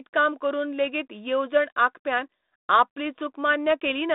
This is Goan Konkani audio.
काम करून लेगीत येवजण आंखप्यान आपली चूक मान्य केलीना.